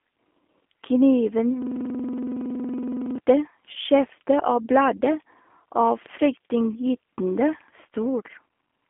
Kniven både skjeftet og bladet, og fryktinngytende stor.